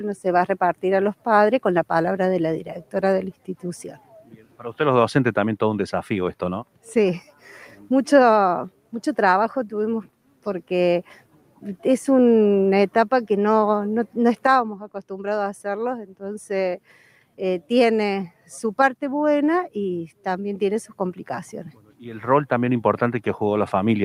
bueno, se va a repartir a los padres con la palabra de la directora de la institución. Para usted los docentes también todo un desafío esto, ¿no? Sí, mucho, mucho trabajo tuvimos porque es una etapa que no, estábamos acostumbrados a hacerlo, entonces eh, tiene su parte buena y también tiene sus complicaciones. y el rol también importante que jugó la familia